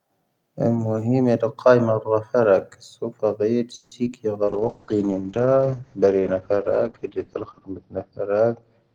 ʻⵎⵡⴰⵀⵉⵎ ⵢⴰⴷⴰⴽⵇⴰⵉⵎⴰⵔ ʻⴳⵀⴰⴼⴰⵔⴰ. ʻⴽⴰⵙⵓ ʻⵇⴰ ʻⴳⵀⴻcⵀⵉⴽⵉ ʻⴳⵀⴰ ⵍⵡⴰⴽⵇⵉⵏ ʻⵉⵎⴷāⵜ. ʻⴱⴰⵔⴻ ⵏⴰ ʻⴼⴰⵔⴰ ʻⴳⵀⴻcⵀⵉⴷ ʻⵜⵉⵍⴰⴽⵀⵔⵎ ʻⵜⵏⴰ ʻⴼⴰⵔⴰ.